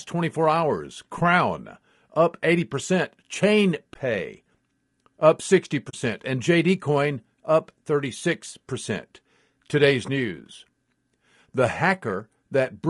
24 hours Crown up 80%, Chain Pay up 60%, and JD Coin up 36%. Today's news The hacker that